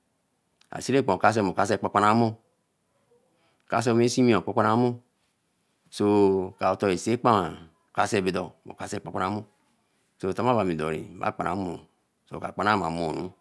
mei. so atonsee kpanran kese bido owasee kpanpanra mor. mba kpanran amor kpaparan moru.